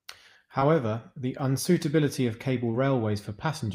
However, the unsuitability of cable railways for passengers